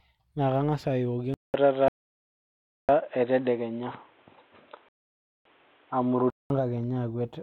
naa kang'as ayooki enkuatata etedekenya amurutoo enkakenya akwet